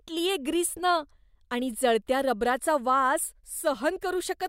बरबटलीये ग्रीसनं आणि जळत्या रबराचा वास सहन करू शकत